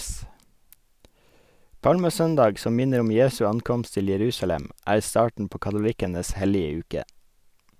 Palmesøndag, som minner om Jesu ankomst til Jerusalem, er starten på katolikkenes hellige uke.